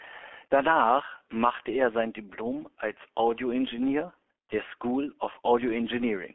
Danach machte er sein Diplom als „Audio Engineer“ der „School of Audio Engineering“.